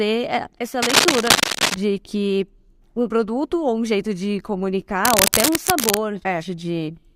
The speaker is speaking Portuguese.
é, essa leitura de que um produto ou um jeito de comunicar, ou até um sabor acho, é. de,